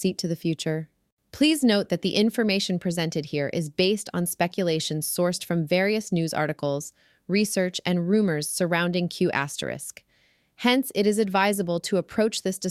seat to the future. Please note that the information presented here is based on speculation sourced from various news articles, research, and rumors surrounding Q asterisk. Hence, it is advisable to approach this